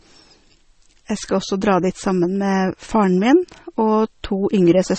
Jeg skal også dra dit sammen med faren min og to yngre